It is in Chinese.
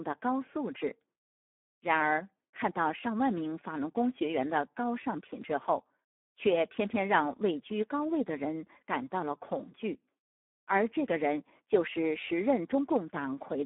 的高素质。然而，看到上万名法轮功学员的高尚品质后，却偏偏让位居高位的人感到了恐惧，而这个人就是时任中共党魁